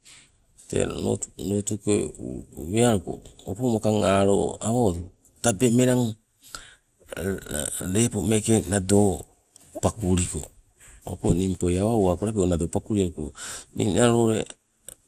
teng lotuke wealuko opong wakang alo awa owatu tabeng melang lepo meeke nado pakulikong opong ningpoi awa owako o lapi nado pakulialuko. Eng ninalo ule